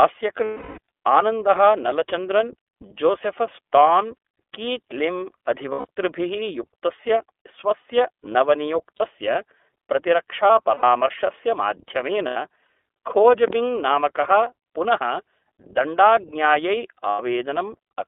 अस्य कृते, आनन्दः Nalachandran, Josephus Tan, Keith Lim अधिवक्तृभिः युक्तस्य स्वस्य नवनियुक्तस्य प्रतिरक्षापरामर्शस्य माध्यमेन, खोजबिङ्ग् नामकः पुनः दण्डाज्ञायै आवेदनम्